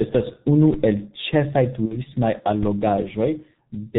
Estas unu el ĉefaj turismaj allogaĵoj